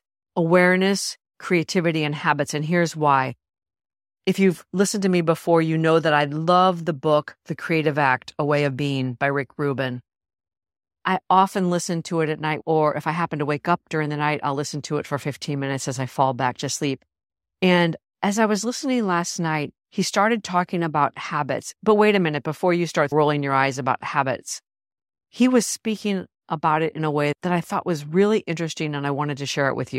awareness, creativity, and habits. And here's why. If you've listened to me before, you know that I love the book, The Creative Act, A Way of Being by Rick Rubin. I often listen to it at night, or if I happen to wake up during the night, I'll listen to it for 15 minutes as I fall back to sleep. And as I was listening last night, he started talking about habits. But wait a minute, before you start rolling your eyes about habits, he was speaking about it in a way that I thought was really interesting, and I wanted to share it with